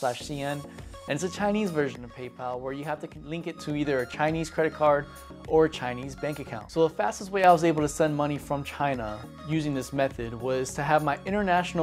slash CN. And it's a Chinese version of PayPal where you have to link it to either a Chinese credit card or a Chinese bank account. So the fastest way I was able to send money from China using this method was to have my international